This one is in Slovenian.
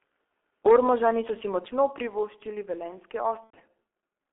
Ormožani so si močno privoščili velenjske ose!